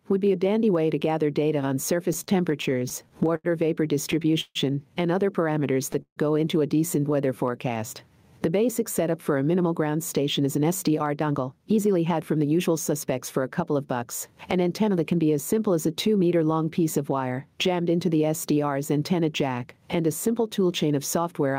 would be a dandy way to gather data on surface temperatures, water vapor distribution, and other parameters that go into a decent weather forecast. The basic setup for a minimal ground station is an SDR dongle, easily had from the usual suspects for a couple of bucks, an antenna that can be as simple as a 2 meter long piece of wire jammed into the SDR's antenna jack, and a simple toolchain of software